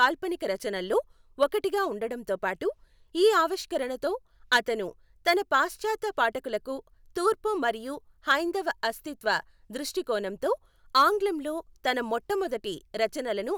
కాల్పనిక రచనల్లో ఒకటిగా ఉండడంతో పాటు, ఈ ఆవిష్కరణతో, అతను తన పాశ్చాత్య పాఠకులకు తూర్పు మరియు హైందవ అస్తిత్వ దృష్టికోణంతో ఆంగ్లంలో తన మొట్టమొదటి రచనలను